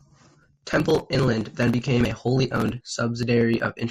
Temple-Inland then became a wholly owned subsidiary of